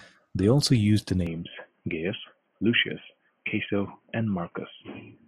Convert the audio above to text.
They also used the names "Gaius, Lucius, Caeso", and "Marcus".